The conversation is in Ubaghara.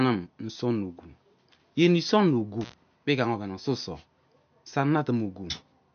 ayun use ono ugwu wee ese ono ugwu me igha oven ususo see anadum